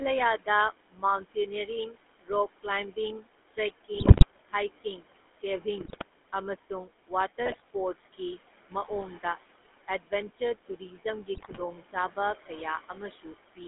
ꯃꯦꯘꯥꯂꯌꯥꯗ mountaineering, rock climbing, trekking, hiking, caving ꯑꯃꯁꯨꯡ water ꯁ꯭ꯄꯣꯔꯠꯁꯀꯤ ꯃꯑꯣꯡꯗ ꯑꯦꯗꯚꯦꯟꯆꯔ ꯇꯨꯔꯤꯖꯝꯒꯤ ꯈꯨꯗꯣꯡꯆꯥꯕ ꯀꯌꯥ ꯑꯃꯁꯨ